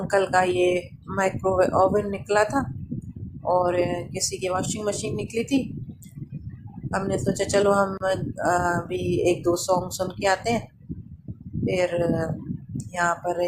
uncle का ये microwave oven निकला था और किसी की वॉशिंग मशीन निकली थी हमने सोचा चलो हम अभी एक दो सॉन्ग सुन के आते हैं फिर यहाँ पर